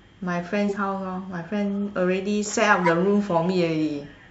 my friends house lor my friend already set up the room for me already